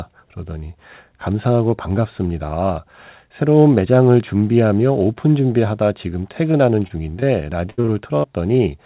그러더니, 감사하고 반갑습니다. 새로운 매장을 준비하며 오픈 준비하다 지금 퇴근하는 중인데, 라디오를 틀었더니